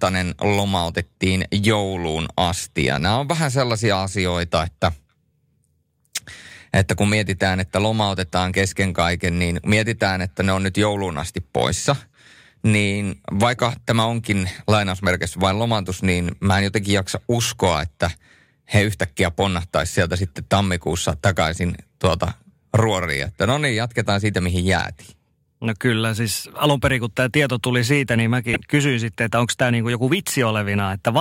lomautettiin jouluun asti. Ja nämä on vähän sellaisia asioita, että, että kun mietitään, että lomautetaan kesken kaiken, niin mietitään, että ne on nyt jouluun asti poissa – niin vaikka tämä onkin lainausmerkeissä vain lomautus, niin mä en jotenkin jaksa uskoa, että he yhtäkkiä ponnahtaisi sieltä sitten tammikuussa takaisin tuota ruoriin, että no niin, jatketaan siitä, mihin jäätiin. No kyllä, siis alun perin kun tämä tieto tuli siitä, niin mäkin kysyin sitten, että onko tämä niinku joku vitsi olevina, että